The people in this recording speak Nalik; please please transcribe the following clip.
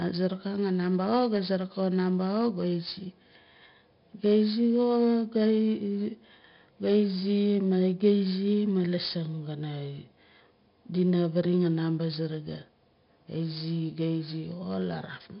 surukang a number ko ga zava number xo ga izi ba izi xo ga izi ga izi ga izi xo laaraf